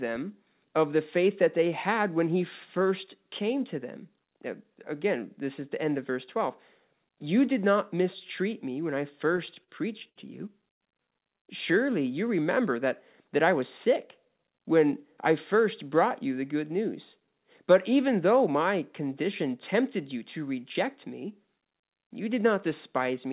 them of the faith that they had when he first came to them. Again, this is the end of verse 12. You did not mistreat me when I first preached to you. Surely you remember that, that I was sick when I first brought you the good news. But even though my condition tempted you to reject me, you did not despise